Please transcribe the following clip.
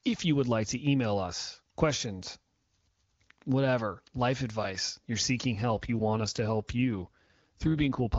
If you would like to email us questions, whatever, life advice, you're seeking help, you want us to help you, through being cool